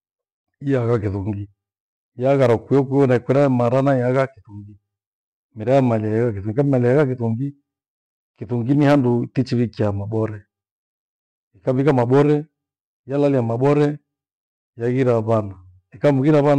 yaagha kithunguni. Yaghara kwiyo kwiyo na ikwera mmara na iyagha kithungi. Mera yamalia igha kithungi ikamimaalia iyagha kithungi, kithungi ni handu kichiwikia mabore. Ikamivika mabore yalalia mabore yaghira vana, ikamighira